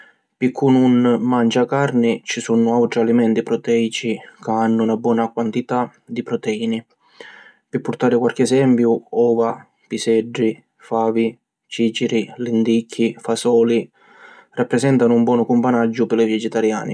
Pi cu’ nun mangia carni, ci sunnu àutri alimenti protèici ca hannu na bona quantità di proteìni. Pi purtari qualchi esempiu: ova, piseddi, favi, cìciri, linticchi, fasoli… rappresèntanu un bonu cumpanaggiu pi li vegetariani.